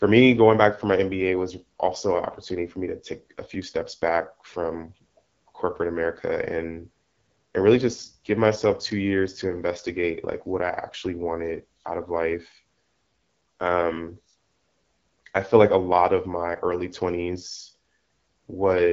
for me, going back for my MBA was also an opportunity for me to take a few steps back from corporate America and and really just give myself two years to investigate like what I actually wanted out of life. Um, I feel like a lot of my early twenties was